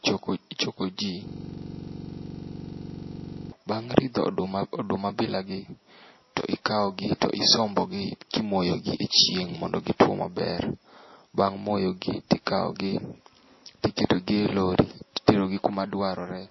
gi choko ji. Bang' ridho oduma bilagi, to ikawo gi to isombo gi imoyo gi echieng' mondo gitwo maber. Bang' moyogi tikawo gi to iketogi e lorry to iterogi kuma dwarre